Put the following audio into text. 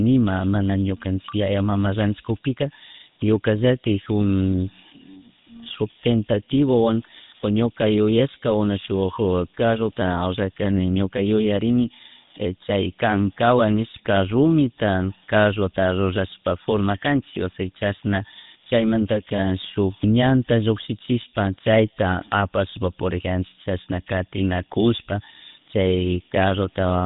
nima, mana ñukanchik yaya, mama randishkukpika ñukallatik shuk tentativawan ñuka yuyashka o manashuk carrota rurarkani, ñuka yuyarini chay kan kankawsan nishka rumita carrota rurashpa formajanchik ose chashna chaymantaka shuk ñanta llushichishpa chayta apapashpa purijanchik chashna katinakushpa chay carrota